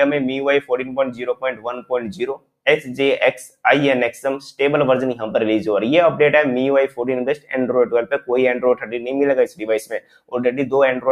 में MIUI 14.0.1.0 Y HJXINXM stable version यहाँ पर रिलीज हो रही है अपडेट है MIUI 14 बेस्ट एंड्रॉइड 12 पे कोई एंड्रॉइड 13 नहीं मिलेगा इस डिवाइस में ऑलरेडी दो एंड्रॉइड